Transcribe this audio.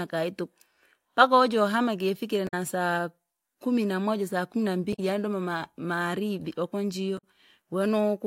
na kayi tuku, paka wajohamaka yafikire na saa kumi na moja saa kumi na mbili ya doma ma- magharidi oko njiyo, weno